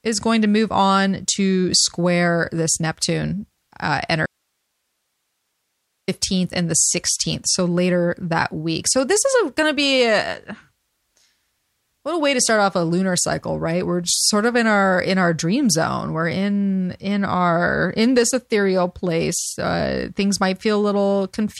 is going to move on to square this Neptune uh, energy 15th and the 16th so later that week so this is going to be a what a way to start off a lunar cycle right we're sort of in our in our dream zone we're in in our in this ethereal place uh, things might feel a little